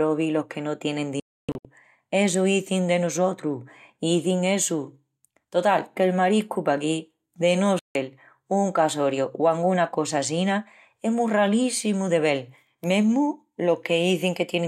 probis los que no tienin dineru, Essu izin de nusotrus, izin essu". Total, qu'el mariscu paquí, de no sel un casoriu o anguna cosa assina es mu ralíssimu de vel, mesmu los que izin que tienin